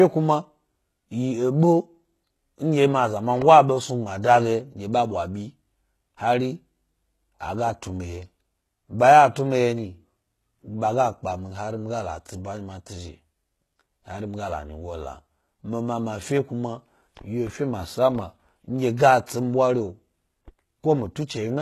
fe kuma yi eɓe nɗde ma zaman go be snu gbmada ge dye ba bwa bi hari a gatu mmi ye. ɓa ɗye a tu mi ye nyi, hari ba ga kpami hari mi ga la tsi ba matsi zhi, hari mi ga la nyi go. Mi mama fe kuma yi efe masama ɗdye ga tsi mi ɓwari. o. ko mi tu chewyi na,